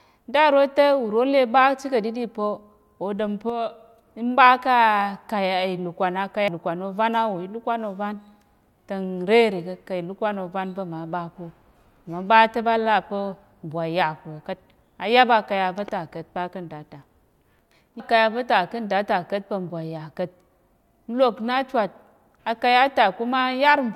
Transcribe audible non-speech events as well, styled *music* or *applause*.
N̂da ro te uro le ɓa chit ka̱ ɗiɗi pa̱ ò ɗom pa̱ ḿ ɓa ká̱ *hesitation* akaya ìlukwan akaya ìlukwan ovan *unintelligible* á wò te, n ré nre ka̱ ilukwan ovan va̱ ma ɓa ko. Mma ɓa te ɓa là pa̱ mbwai yà ka̱ wò ka̱t, á yáp akaya va̱ ta ka̱t kpa ká̱ nda ta, akaya va̱ ta ká̱ nda ta ka̱t pa̱ mbwai yà ka̱t. N lok na chwat akaya ta kuma n yár